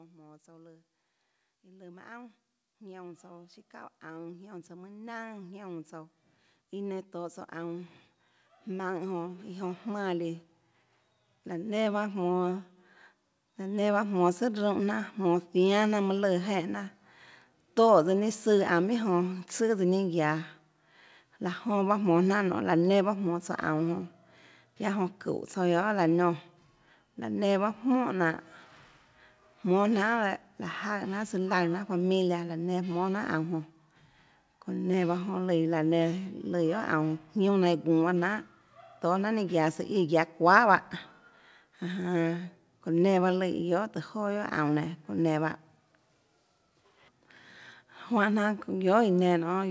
jmonå tsouã lùã iã lùã manâ aunàjiúnã tsouã chiâ çauà aunå jiúnã tsouãmønâ naønà jiúnã tsouã iã nenã tohå tsouã aunå jmaønhå jonã jonã jmánã líã laã nenã bahâ jmonå laã nenã bahâ jmonå tsùà rúnhã jnanà jmonå ziánâ jnanà mønâ lùã jenè jnanà toè tsøã inâ søã aunå minhà jonã jonã tsøà tsøã ninâ guiaå laã jonã bahã jmonå jnanà nonê laã nenã bahâ jmonå tsouã aunå jonã guiaâ jonã çúhå tsouã guiohà láhã niñã laã nenã bahâ jmónhà jnanhå jmónâjnanhà dehâ láhå jaøè jnanhà søã laùã jnanhà familia laã nenã jmónâ jnanhà aunå jonã çounã nenã jonã lùã laã nenã løã guiohà aunå jiúnâ nainhå guunå bahâ jnanhà tóâ jnanà ninâ guiaå søã íã guiaå çuahà bahâ janå jánâ laå nenã bahâ lùã guiohà tùhå joà guiohà aunå nenã çonã nenã bahâ